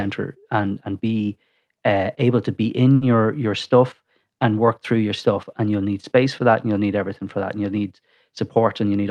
center and and be uh, able to be in your your stuff and work through your stuff and you'll need space for that and you'll need everything for that and you'll need support and you need